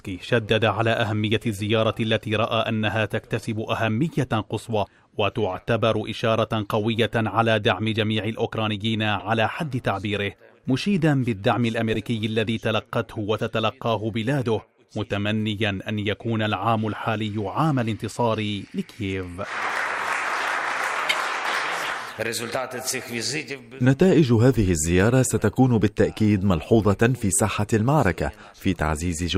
شدد على أهمية الزيارة التي رأى أنها تكتسب أهمية قصوى وتعتبر إشارة قوية على دعم جميع الأوكرانيين على حد تعبيره مشيدا بالدعم الأمريكي الذي تلقته وتتلقاه بلاده متمنيا أن يكون العام الحالي عام الانتصار لكييف نتائج هذه الزيارة ستكون بالتأكيد ملحوظة في ساحة المعركة في تعزيز